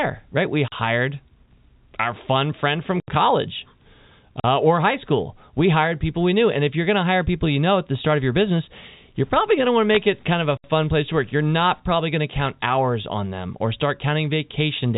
hire? Right? We hired our fun friend from college uh, or high school. We hired people we knew. And if you're going to hire people you know at the start of your business, you're probably going to want to make it kind of a fun place to work. You're not probably going to count hours on them or start counting vacation